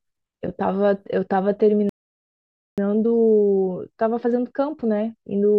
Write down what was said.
eu tava, eu tava terminando, tava fazendo campo, né? Indo